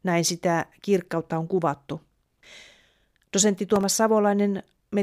Näin sitä kirkkautta on kuvattu. Dosentti Tuomas Savolainen